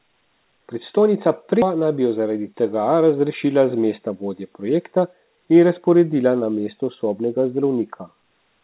Predstojnica naj bi jo zaradi tega razrešila z mesta vodje projekta in razporedila na mesto sobnega zdravnika.